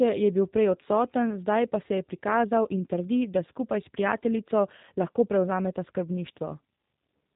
je bil prej odsoten, zdaj pa se je prikazal in trdi, da skupaj s prijateljico lahko prevzameta skrbništvo.